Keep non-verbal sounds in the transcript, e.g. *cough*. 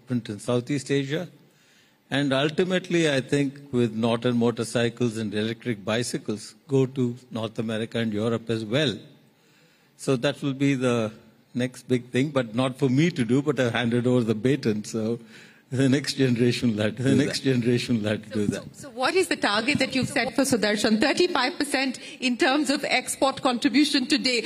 in Southeast Asia. And ultimately, I think with Norton motorcycles and electric bicycles, go to North America and Europe as well. So that will be the next big thing, but not for me to do, but I've handed over the baton. So *laughs* the next generation will have to do that. So, so, so what is the target that you've set for Sudarshan? 35% in terms of export contribution today.